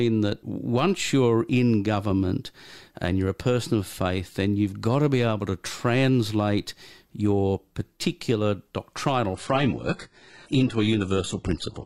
mean that once you're in government and you're a person of faith, then you've got to be able to translate your particular doctrinal framework into a universal principle.